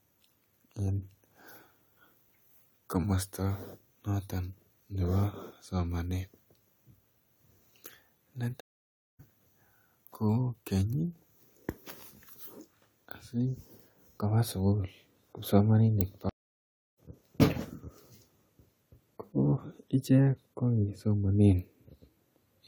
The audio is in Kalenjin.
eng komosta noton nebo somanet netai ko keny asikoba sukul kipsomaninik ko ichek ko kisomone